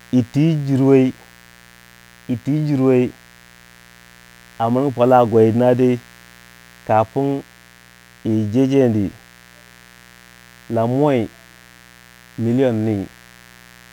yirti yi jirwei yiti jirwei a miringu pwalau a gwai dina dai kapin yi je jeendi lamu wei million nii